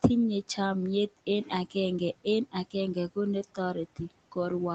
tinye chamet eng agenge eng agenge ko neyote kerwoget.